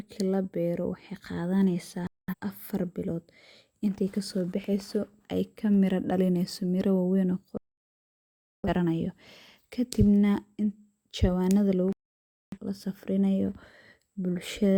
marki labero waxay qadaneysa afar bilod, intey kasobeheyso ay kamira dalineyso, miraa wawen oo qurux lagasojaranayo, kadibna inti jawanada lasafrinayo, bulsha